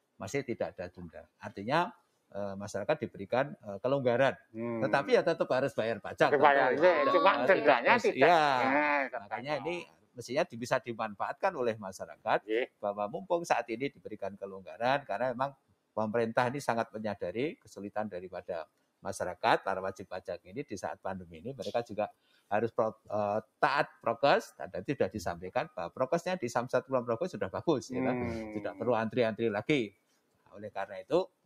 masih tidak ada denda. Artinya eh, masyarakat diberikan eh, kelonggaran. Hmm. Tetapi ya tetap harus bayar pajak. Bayar, ya, cuma nah, dendanya tidak. tidak. Ya, makanya ini mestinya bisa dimanfaatkan oleh masyarakat iya. bahwa mumpung saat ini diberikan kelonggaran karena memang pemerintah ini sangat menyadari kesulitan daripada masyarakat para wajib pajak ini di saat pandemi ini mereka juga harus pro, uh, taat prokes dan tadi sudah disampaikan bahwa prokesnya di Samsat Pulau Progo sudah bagus ya kan? hmm. ya, sudah perlu antri-antri lagi nah, oleh karena itu